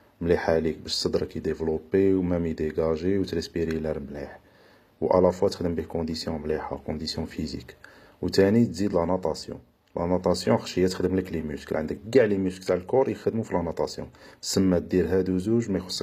مليحة ليك باش صدرك يديفلوبي و مام يديغاجي و مام تريسبيري لار مليح و الافوا تخدم بيه كونديسيون مليحة كونديسيون فيزيك و تاني تزيد لا ناطاسيون لاناطاسيون هي اللي تخدملك لي موسكل, عندك قاع لي موسكل تاع الكور يخدمو في لاناطاسيون, سما دير هادو زوج ما يخصك